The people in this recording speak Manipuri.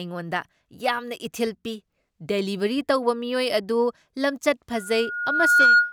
ꯑꯩꯉꯣꯟꯗ ꯌꯥꯝꯅ ꯏꯊꯤꯜ ꯄꯤ꯫ ꯗꯦꯂꯤꯚꯔꯤ ꯇꯧꯕ ꯃꯤꯑꯣꯏ ꯑꯗꯨ ꯂꯝꯆꯠ ꯐꯖꯩ ꯑꯃꯁꯨꯡ